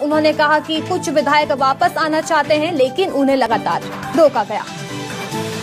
उन्होंने कहा कि कुछ विधायक वापस आना चाहते हैं लेकिन उन्हें लगातार रोका गया